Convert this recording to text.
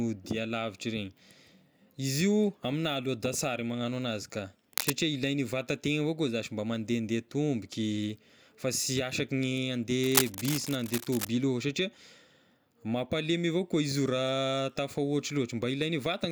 dia alavitra regny, izy io amigna aloha da sara ny magnano anazy ka satria ilaign'ny vata tegna avao koa zashy mba mandendeha tomboky fa sy asa ky ny handeha bus na handeha tôbilo ao satria mampalemy avao koa izy io raha tafahoatry loatra, mba ilain'ny vatany